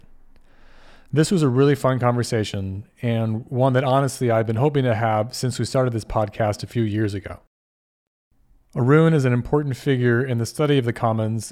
This was a really fun conversation and one that honestly I've been hoping to have since we started this podcast a few years ago. Arun is an important figure in the study of the commons